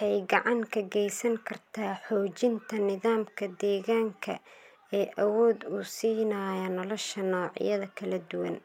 gacan ka geysan kartaa xoojinta nidaamka deegaanka ee awood u siinaya nolosha noocyada kala duwan.